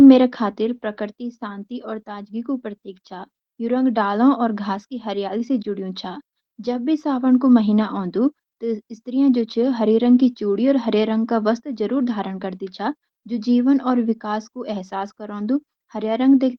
मेरा खातिर प्रकृति शांति और तजगी कु प्रतीक छ। यू रंग डालों और घास की हरियाली सी जुड्युं छा। जब भी सावन कु महीना आऊं दु छ स्त्रियां हरे रंग की चुड़ी और हरे वस्त्र जरूर धारण करदी छ, जु जीवन और विकास कु एहसास क्रोंडु। हरिया रंग